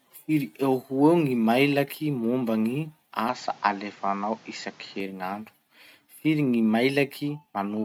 Firy eo ho eo gny mailaky momba gny asa alefanao isaky herinandro? Firy gny mailaky manoka?